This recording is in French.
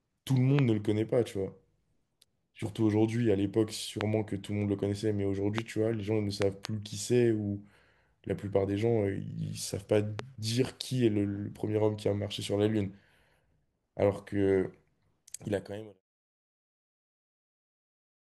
tout le monde ne le connaît pas, tu vois. Surtout aujourd'hui, à l'époque, sûrement que tout le monde le connaissait, mais aujourd'hui, tu vois, les gens ne savent plus qui c'est ou la plupart des gens, euh, ils savent pas dire qui est le le premier homme qui a marché sur la Lune. Alors que il a quand même réalisé quelque chose d'exceptionnel, tu vois. Donc c'est archi